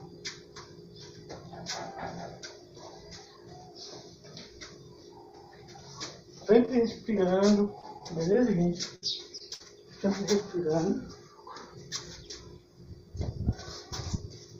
Sempre respirando, beleza, gente? Sempre respirando.